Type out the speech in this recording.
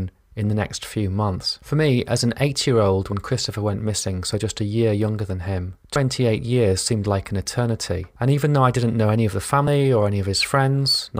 in the next few months. For me, as an eight year old when Christopher went missing, so just a year younger than him, 28 years seemed like an eternity. And even though I didn't know any of the family or any of his friends, none